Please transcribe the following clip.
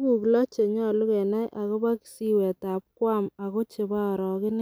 Tuguu loo cheyulo kenai agobo kisiwet ab Guam ago chebo orogenet.